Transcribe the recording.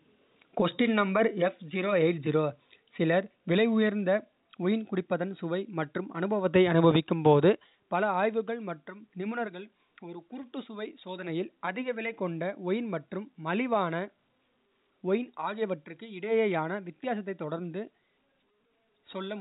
சிலர் விலையுயர்ந்த ஒயின் குடிப்பதன் சுவை மற்றும். அனுபவத்தை அனுபவிக்கும் போது. ​​​​பல ஆய்வுகள் மற்றும் நிபுணர்கள் ஒரு குருட்டு. சுவை சோதனையில் அதிக விலை கொண்ட ஒயின் மற்றும். மலிவான ஒயின் ஆகியவற்றுக்கு இடையேயான. வித்தியாசத்தை தொடர்ந்து சொல்ல